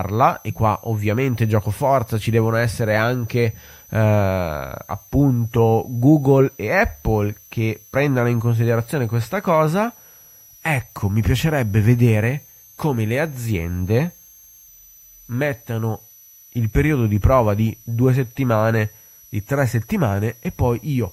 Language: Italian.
e qua ovviamente gioco forza, ci devono essere anche eh, appunto Google e Apple che prendano in considerazione questa cosa. Ecco, mi piacerebbe vedere come le aziende mettano il periodo di prova di due settimane, di tre settimane e poi io